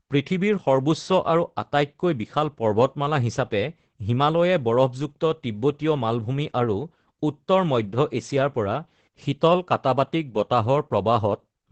পৃথিৱীৰ সৰ্বোচ্চ আৰু আটাইতকৈ বিশাল পৰ্বতমালা হিচাপে, হিমালয়ে বৰফযুক্ত তিব্বতীয় মালভূমি আৰু উত্তৰ মধ্য এছিয়াৰ পৰা শীতল কাটাবাটিক বতাহৰ প্ৰৱাহত